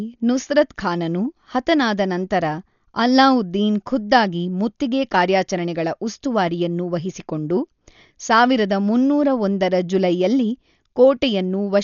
ನುಸ್ರತ್ ಖಾನನು ಹತನಾದ ನಂತರ, ಅಲ್ಲಾವುದ್ದೀನ್ ಖುದ್ದಾಗಿ ಮುತ್ತಿಗೆ ಕಾರ್ಯಾಚರಣೆಗಳ ಉಸ್ತುವಾರಿಯನ್ನು ವಹಿಸಿಕೊಂಡು, ಸಾವಿರದ ಮೂನ್ನೂರ ಒಂದರ ಜುಲೈಯಲ್ಲಿ ಕೋಟೆಯನ್ನು